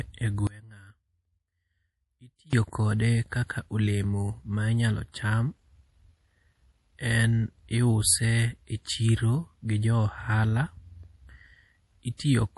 e gweng'a. Itiyo kode kaka olemo ma inyalo cham. En iuse e chiro gi jo ohala. Itiyo